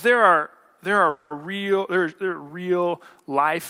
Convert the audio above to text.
there are, there are real, there, there are real life